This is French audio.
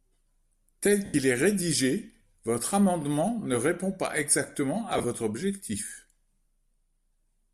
Tel qu’il est rédigé, votre amendement ne répond pas exactement à votre objectif.